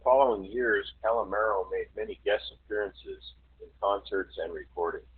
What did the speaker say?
following years, Calamaro made many guest appearances in concerts and recordings.